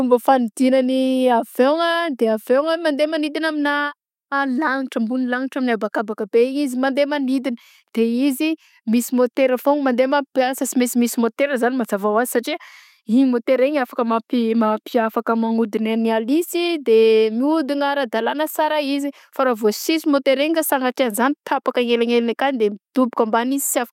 Fomba fanidinan'ny avion a, de avion a mandeha manidina aminà lagnitra ambon'ny lagnitra amin'ny habakabaka be izy mandeha manidina de izy misy môtera foagna mandeha mampiasa tsy maintsy misy motera zany mazava ho azy satria igny môtera igny afaka mampi- mampi- afaka magnodina ny alisy de miodigna ara-dalàna sara izy fa ra vao sisy môtera igny ka sagnatria an'zany tapaka agnelagnelany akany modoboka ambany izy tsy